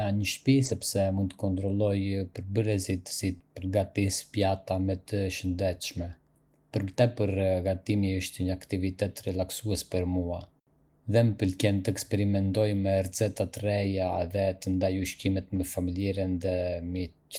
në shtëpi sepse mund të kontrolloj përbërësit dhe të përgatis pjata më të shëndetshme. Për më tepër, gatimi është një aktivitet relaksues për mua, dhe më pëlqen të eksperimentoj me receta të reja dhe të ndaj ushqimet me familjen dhe miqtë.